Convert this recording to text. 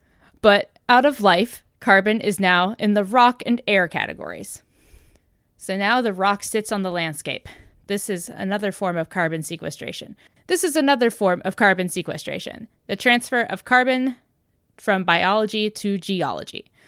But out of life, carbon is now in the rock and air categories. So now the rock sits on the landscape. This is another form of carbon sequestration. This is another form of carbon sequestration the transfer of carbon from biology to geology.